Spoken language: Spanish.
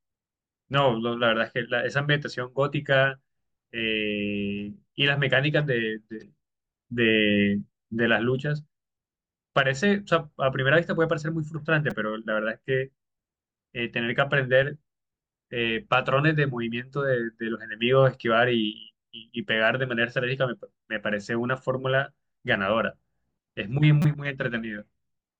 No, lo- la verdad es que la- esa ambientación gótica eh, y las mecánicas de, de, de- de las luchas, parece, o sea, a primera vista puede parecer muy frustrante, pero la verdad es que eh, tener que aprender eh, patrones de movimiento de, de los enemigos, esquivar y, y- y pegar de manera estratégica me, me parece una fórmula ganadora. Es muy, muy, muy entretenido.